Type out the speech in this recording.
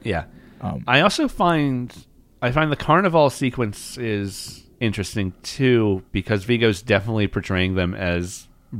yeah um, i also find i find the carnival sequence is interesting too because Vigo's definitely portraying them as